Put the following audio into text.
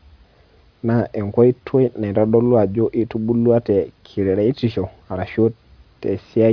naa enkoitoi naitodolu ajo itubulua te keraisho ashu tesiai